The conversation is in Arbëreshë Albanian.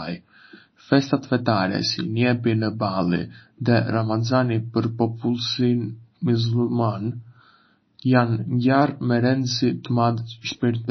Festat fetare, si Nyepi në Bali dhe Ramazani për popullsinë myslimane, janë ngjarje me rëndësi të madhe